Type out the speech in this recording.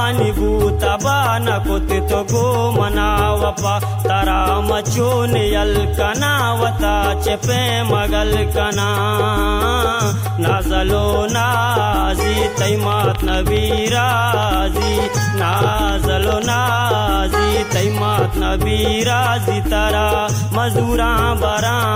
भूत बान कुत तो गो मना वपा मचोनियल्कना वता चपे कना नाजलो नाजी मात नबीराजी नाजलो नाजी मात नबीराजी तारा मजदूरा बरा